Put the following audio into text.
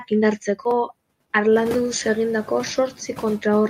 indartzeko harlanduz egindako zortzi kontrahorma